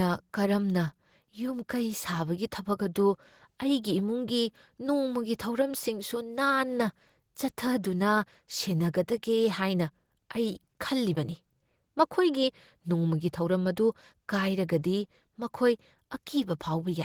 ꯀꯔꯝꯅ ꯌꯨꯝ ꯀꯩ ꯁꯥꯕꯒꯤ ꯊꯕꯛ ꯑꯗꯨ ꯑꯩꯒꯤ ꯏꯃꯨꯡꯒꯤ ꯅꯣꯡꯃꯒꯤ ꯊꯧꯔꯝꯁꯤꯡꯁꯨ ꯅꯥꯟꯅ ꯆꯠꯊꯗꯨꯅ ꯁꯦꯟꯅꯒꯗꯒꯦ ꯍꯥꯏꯅ ꯑꯩ ꯈꯜꯂꯤꯕꯅꯤ꯫ ꯃꯈꯣꯏꯒꯤ ꯅꯣꯡꯃꯒꯤ ꯊꯧꯔꯝ ꯑꯗꯨ ꯀꯥꯏꯔꯒꯗꯤ ꯃꯈꯣꯏ ꯑꯀꯤꯕ ꯐꯥꯎꯕ